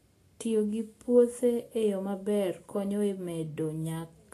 Tiyo gi puothe e yo maber konyo e medo nyak